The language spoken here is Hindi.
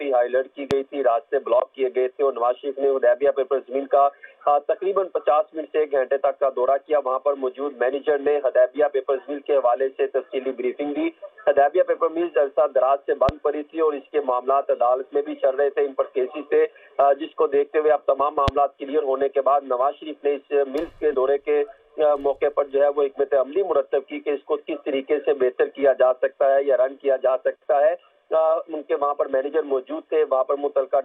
हाईलाइट की गई थी रास्ते ब्लॉक किए गए थे और नवाज शरीफ ने उदैबिया पेपर जमीन का तकरीबन 50 मिनट से एक घंटे तक का दौरा किया वहां पर मौजूद मैनेजर ने हदैबिया पेपर मिल के हवाले से तफसीली ब्रीफिंग दी हदैबिया पेपर मिल अरसा दराज से बंद पड़ी थी और इसके मामला अदालत में भी चल रहे थे इन पर केसेस थे जिसको देखते हुए अब तमाम मामला क्लियर होने के बाद नवाज शरीफ ने इस मिल्स के दौरे के मौके पर जो है वो हमत अमली मुरतब की कि इसको किस तरीके से बेहतर किया जा सकता है या रन किया जा सकता है का उनके वहाँ पर मैनेजर मौजूद थे वहाँ पर मुतलका